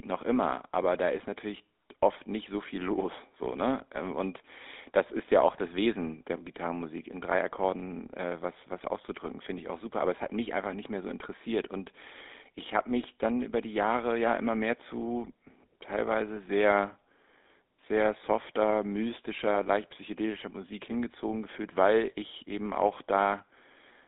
noch immer, aber da ist natürlich oft nicht so viel los, so, ne? Ähm, und das ist ja auch das Wesen der Gitarrenmusik, in drei Akkorden äh, was, was auszudrücken, finde ich auch super, aber es hat mich einfach nicht mehr so interessiert und ich habe mich dann über die Jahre ja immer mehr zu teilweise sehr sehr softer, mystischer, leicht psychedelischer Musik hingezogen gefühlt, weil ich eben auch da